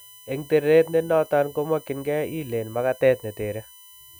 Eng teret nenoton kemokyinkee iilen makatet netere